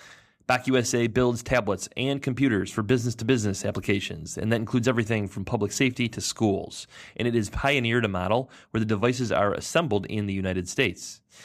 Bach USA builds tablets and computers for business to business applications, and that includes everything from public safety to schools. And it has pioneered a model where the devices are assembled in the United States.